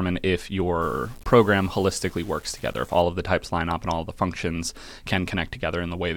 if your program holistically works together, if all of the types line up and all of the functions can connect together in the way